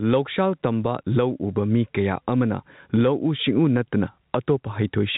ꯂꯧꯁꯥꯜ ꯇꯝꯕ ꯂꯧꯎꯕ ꯃꯤ ꯀꯌꯥ ꯑꯃꯅ ꯂꯧꯎ ꯁꯤꯡꯎ ꯅꯠꯇꯅ ꯑꯇꯣꯞꯄ ꯍꯩꯊꯣꯏ